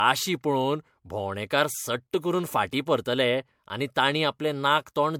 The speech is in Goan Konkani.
राशी पळोवन भोवंडेकार सट करून फाटीं परतले आनी ताणीं आपलें नाक तोंड